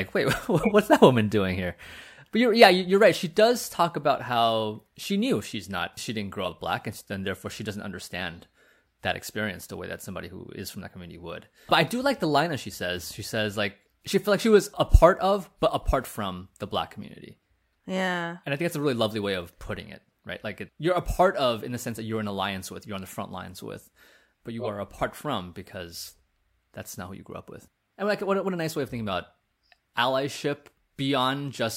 like wait, what's that woman doing here? But you're, yeah, you're right. She does talk about how she knew she's not, she didn't grow up black, and then therefore she doesn't understand that experience the way that somebody who is from that community would. But I do like the line that she says. She says like she felt like she was a part of, but apart from the black community. Yeah. And I think that's a really lovely way of putting it, right? Like it, you're a part of in the sense that you're in alliance with, you're on the front lines with, but you are apart from because that's not who you grew up with. And like what, what a nice way of thinking about allyship beyond just